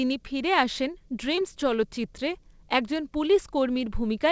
তিনি ফিরে আসেন ‘ড্রিমস’ চলচ্চিত্রে, একজন পুলিশ কর্মীর ভূমিকায়